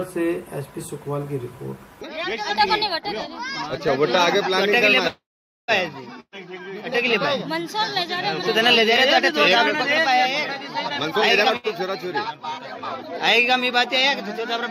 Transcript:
से एसपी सुखवाल की रिपोर्ट अच्छा आगे प्लानिंग करना है अटे मंसूर ले छोरा जाना छोरा छोरी आएगा मी बात आया छोरा